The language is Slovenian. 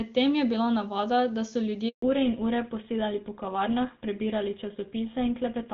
tem je bila navada, da so ljudje ure in ure posedali po kavarnah, prebirali časopise in klepetali.